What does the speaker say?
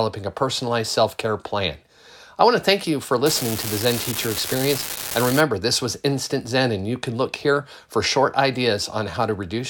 developing a personalized self care plan. I want to thank you for listening to the Zen Teacher Experience. And remember, this was Instant Zen, and you can look here for short ideas on how to reduce